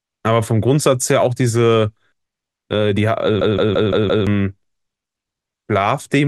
Aber vom Grundsatz her auch diese, äh, die ha- äh, einen Schlafdämon,